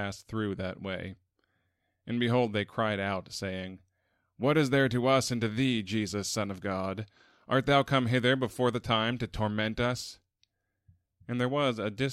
pass through that way. And behold, they cried out, saying, What is there to us and to thee, Jesus, Son of God? Art thou come hither before the time to torment us? And there was a